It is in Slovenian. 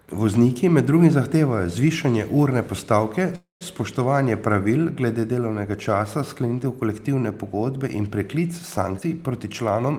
Vozniki med drugim zahtevajo zvišanje urne postavke, spoštovanje pravil glede delovnega časa, sklenitev kolektivne pogodbe in preklic sankcij proti članom